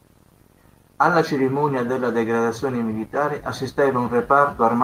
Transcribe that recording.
Alla cerimonia della degradazione militare assisteva un reparto